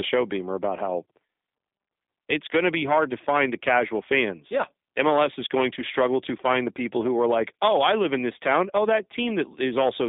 show, Beamer, about how it's going to be hard to find the casual fans. Yeah. MLS is going to struggle to find the people who are like, oh, I live in this town. Oh, that team that is also